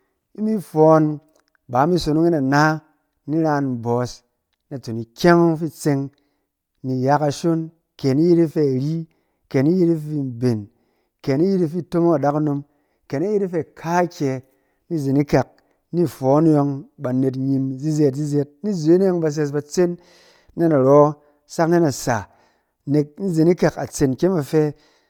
i mi fɔn ba i mi sonong yin ana ni ra yin mbɔs naton ikyɛng ɔng fi tseng ni ya kashon kɛ ni yet afɛ ari, kɛ ni yet afi mben, kɛ ni yet afi kutomong adakunom, kɛ ni yet afɛ kaakyɛ, ni zen ikak ni fɔn e yɔng banet nyim zizɛɛt zizɛɛt. Ni fɔn e yɔng ba sɛs batsen na narɔ, sak na nasa, nɛk ni zen ikak atsen kyem a fɛ,